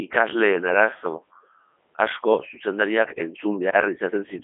Ikasleen arazo asko zuzendariak entzun behar izaten